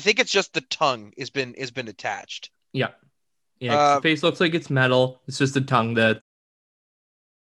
think it's just the tongue has been has been attached. Yeah. Yeah, uh, the um, face looks like it's metal. It's just the tongue that's uh looks like